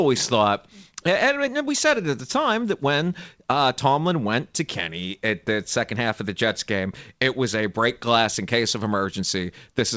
always thought and, we said it at the time that when uh, Tomlin went to Kenny at the second half of the Jets game, it was a break glass in case of emergency. This